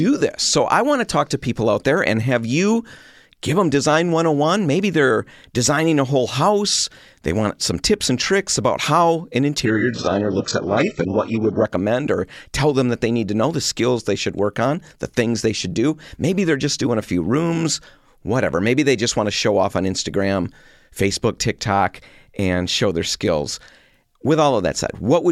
this. So I want to talk to people out there and have you give them Design 101. Maybe they're designing a whole house. They want some tips and tricks about how an interior designer looks at life and what you would recommend or tell them that they need to know, the skills they should work on, the things they should do. Maybe they're just doing a few rooms, whatever. Maybe they just want to show off on Instagram, Facebook, TikTok, and show their skills with all of that said, what would